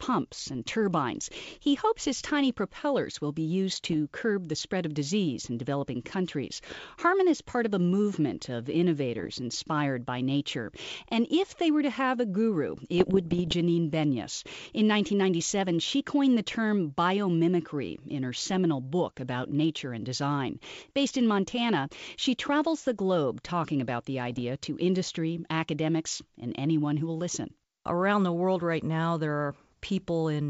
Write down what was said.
pumps, and turbines. He hopes his tiny propellers will be used to curb the spread of disease in developing countries. Harman is part of a movement of innovators inspired by nature. And if they were to have a guru, it would be Janine Benyus. In 1997, she coined the term biomimicry in her seminal book about nature and design. Based in Montana, she travels the globe globe talking about the idea to industry, academics, and anyone who will listen. Around the world right now, there are people in